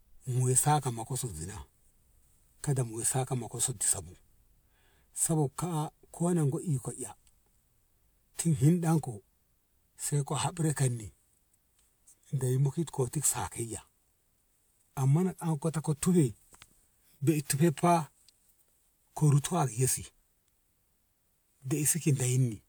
mu sakamakoyyo zina kada mu sakamako ye disa bu saboa ka`a ko nan go ika eh tin hinɗan ko sei ka habri kanni Dei mokit ko sakayya amma na ankot ko tube be i tu fe fa ko ruta a yesi deisi ki Dei ni